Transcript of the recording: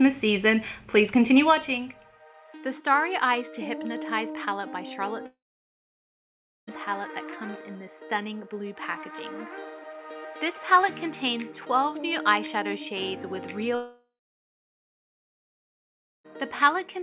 season, please continue watching. The Starry Eyes to Hypnotize palette by Charlotte palette that comes in this stunning blue packaging. This palette contains 12 new eyeshadow shades with real The palette